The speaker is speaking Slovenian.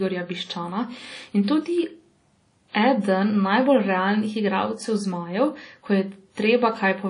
Igorja Biščana in tudi eden najbolj realnih igralcev zmajev, ko je treba kaj